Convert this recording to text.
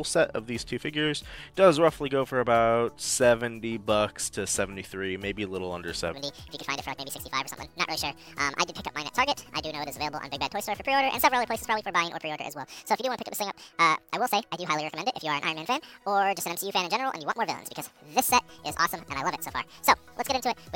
set of these two figures. Does roughly go for about 70 bucks to 73, maybe a little under 70 if you could find it for like maybe 65 or something. Not really sure. Um, I did pick up mine at Target. I do know it is available on Big Bad Toy Store for pre-order and several other places probably for buying or pre-order as well. So if you do want to pick up this thing up, uh, I will say I do highly recommend it if you are an Iron Man fan or just an MCU fan in general and you want more villains because this set is awesome and I love it so far. So let's get into it. We